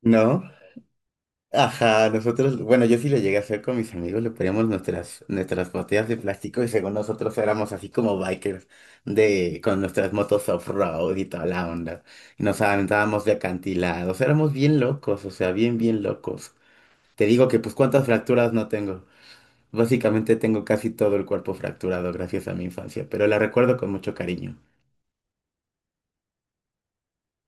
¿No? Ajá, nosotros, bueno, yo sí lo llegué a hacer con mis amigos, le poníamos nuestras, nuestras botellas de plástico y según nosotros éramos así como bikers de, con nuestras motos off-road y toda la onda. Y nos aventábamos de acantilados, éramos bien locos, o sea, bien, bien locos. Te digo que pues cuántas fracturas no tengo. Básicamente tengo casi todo el cuerpo fracturado gracias a mi infancia, pero la recuerdo con mucho cariño.